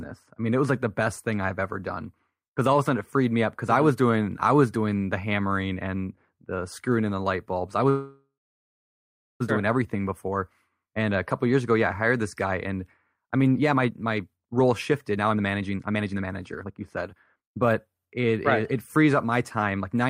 I mean, it was like the best thing I've ever done because all of a sudden it freed me up because I mm-hmm. was doing I was doing the hammering and the screwing in the light bulbs. I was sure. doing everything before. And a couple years ago, yeah, I hired this guy, and I mean, yeah, my my role shifted. Now I'm the managing, I'm managing the manager, like you said. But it, right. it, it frees up my time. Like